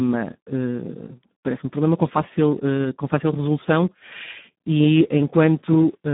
uh, parece um problema com fácil, uh, com fácil resolução. E enquanto